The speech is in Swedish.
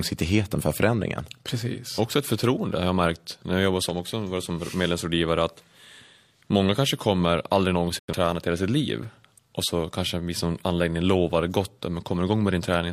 långsiktigheten för förändringen. Precis. Också ett förtroende har jag märkt när jag jobbar som, också, som medlemsrådgivare att många kanske kommer aldrig någonsin träna hela sitt liv och så kanske vi som anläggning lovar gott, men kommer igång med din träning